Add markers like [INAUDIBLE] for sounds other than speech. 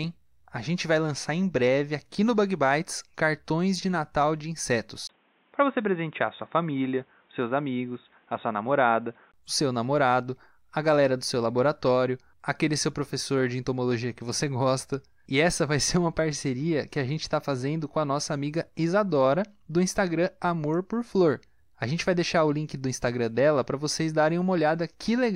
hein? A gente vai lançar em breve aqui no Bug Bites cartões de Natal de insetos, para você presentear sua família, seus amigos, a sua namorada, o seu namorado, a galera do seu laboratório, aquele seu professor de entomologia que você [LAUGHS] gosta. E essa vai ser uma parceria que a gente está fazendo com a nossa amiga Isadora, do Instagram Amor por Flor. A gente vai deixar o link do Instagram dela para vocês darem uma olhada que